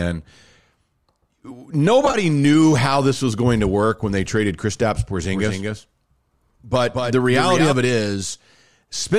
man, nobody knew how this was going to work when they traded Kristaps Porzingis. But the reality of it is, Spencer